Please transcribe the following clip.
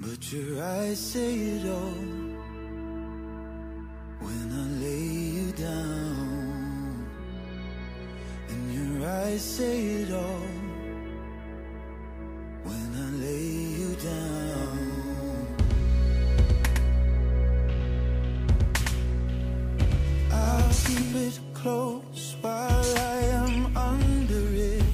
But your eyes say it all when I lay you down. And your eyes say it all. it close while I am under it